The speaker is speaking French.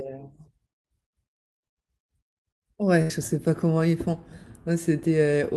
euh, Ouais, je sais pas comment ils font. Moi c'était euh,